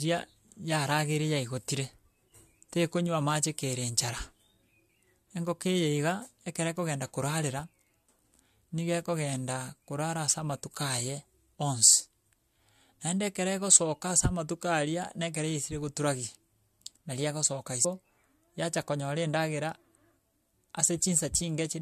riria yarageire yaigotire tekonywa amache kere enchara, engoko eye iga, ekera ekogenda korarera, niga ekogenda korara asa amatuko aye onsi. Naende ekera egosoka ase amatuko aria, na ekero yaisire goturagi, nari egosoka isiko, yacha konyora endagera ase chinsa chinke